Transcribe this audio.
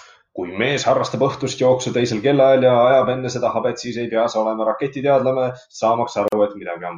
Kui mees harrastab õhtust jooksu teisel kellaajal ja ajab enne seda habet, siis ei pea sa olema raketiteadlane, saamaks aru, et midagi